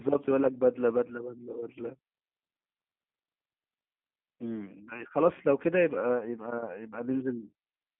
بالظبط يقول لك بدله بدله بدله بدله امم خلاص لو كده يبقى يبقى يبقى ننزل